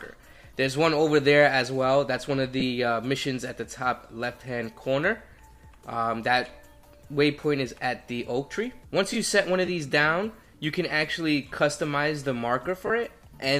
There's one over there as well. That's one of the uh, missions at the top left-hand corner. Um, that waypoint is at the oak tree. Once you set one of these down, you can actually customize the marker for it and